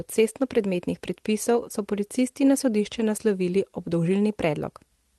cestnoprometnih predpisov so policisti na sodišče naslovili obdolžilni predlog.